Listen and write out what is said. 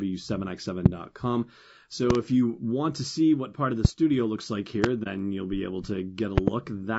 sw7x7.com. So if you want to see what part of the studio looks like here, then you'll be able to get a look that